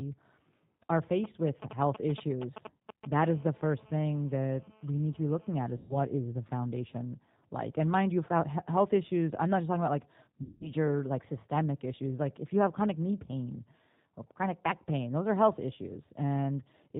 are faced with health issues, that is the first thing that we need to be looking at is what is the foundation like and mind you health issues i'm not just talking about like major like systemic issues like if you have chronic knee pain or chronic back pain those are health issues and it